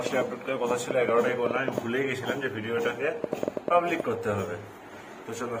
দশটায় আপডেট করার কথা ছিল এগারোটায় করলাম আমি ভুলে গেছিলাম যে ভিডিওটাকে পাবলিক করতে হবে তো চলো